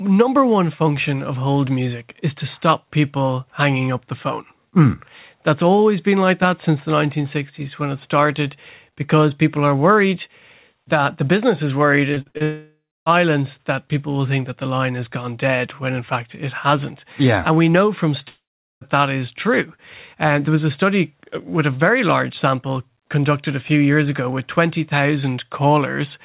number one function of hold music is to stop people hanging up the phone. Mm. That's always been like that since the 1960s when it started, because people are worried that the business is worried is silence that people will think that the line has gone dead when in fact it hasn't. Yeah, and we know from studies that is true. And there was a study uh, with a very large sample conducted a few years ago with 20,000 callers